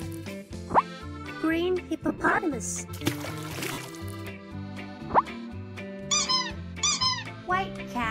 Green hippopotamus. White